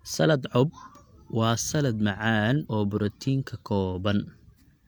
Salad cobb waa salaad macaan oo borotiin ka kooban.